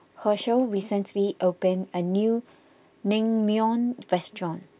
Hershel recently opened a new Naengmyeon restaurant